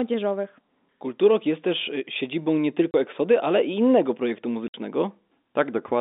młodzieżowych. Kulturok jest też y, siedzibą nie tylko Eksody, ale i innego projektu muzycznego. Tak, dokładnie.